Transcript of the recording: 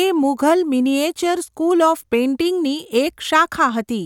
'Mughal miniature school of પેઇન્ટિંગ'ની એક શાખા હતી.